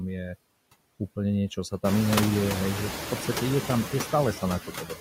je úplne niečo sa tam iné udeje, hej, že v podstate je tam, je stále sa na čo podobať,